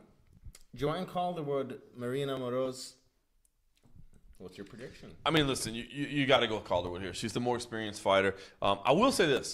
Joanne Calderwood, Marina Moroz. What's your prediction? I mean, listen, you, you, you got to go with Calderwood here. She's the more experienced fighter. Um, I will say this,